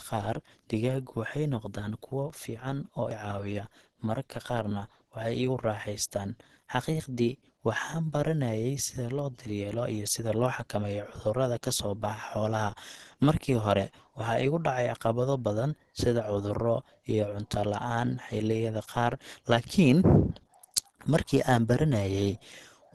qaar, digaagu waxay noqdaan kuwo fiican oo i caawiya, mararka qaarna waxay igu raaxeystaan. Xaqiiqdii, waxaan baranayay sida loo daryeelo iyo sida loo xakameeyo cudurrada ka soo baxa xoolaha. Markii hore, waxaa igu dhacay caqabado badan sida cudurro, iyo cunta la’aan xilliyada qaar. Laakiin markii aan baranayay,